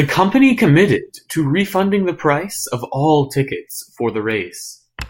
The company committed to refunding the price of all tickets for the race.